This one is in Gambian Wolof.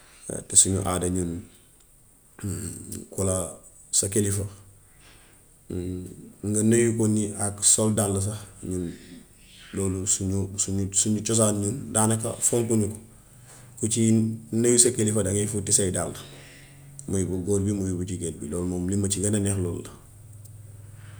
te ñun suñ aada ku la sa kilifa nga nuyu ko nii ak sol dàll sax ñun loolu suñu suñu suñu cosaan daanaka fonkunu ko. Ku ci nuyu sa kilifadangay futti say dàll; muy bu góor bi, muy bu jigéen bi. Loolu moom li ma ci gën a neex loolu la.